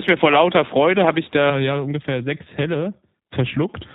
ich mir vor lauter Freude, habe ich da ja ungefähr sechs Helle verschluckt.